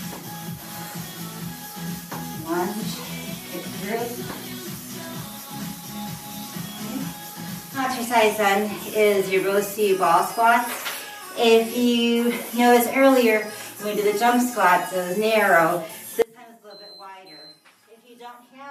Then is your Bosu ball squats. If you noticed earlier, when we did the jump squats, it was narrow. This have